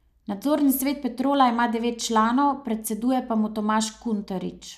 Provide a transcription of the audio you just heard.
Nadzorni svet Petrola ima devet članov, predseduje pa mu Tomaž Kuntarič.